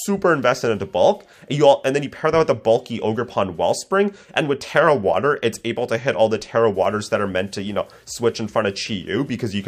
super invested into bulk. And you all, and then you pair that with the bulky Ogerpon Wellspring, and with Tera Water, it's able to hit all the Tera Waters that are meant to you know switch in front of Chiyu because you can